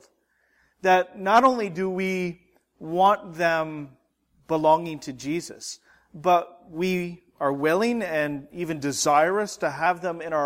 That not only do we want them belonging to Jesus, but we are willing and even desirous to have them in our